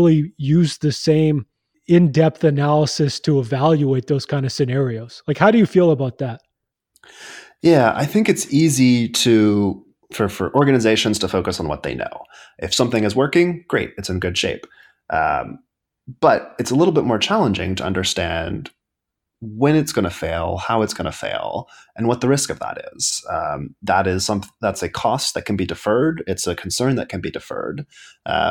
really use the same in depth analysis to evaluate those kind of scenarios. Like, how do you feel about that? Yeah, I think it's easy to for for organizations to focus on what they know. If something is working, great, it's in good shape. Um, but it's a little bit more challenging to understand when it's going to fail, how it's going to fail, and what the risk of that is. Um, that is some that's a cost that can be deferred. It's a concern that can be deferred, uh,